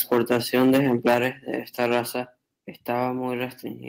exportación de ejemplares de esta raza estaba muy restringida.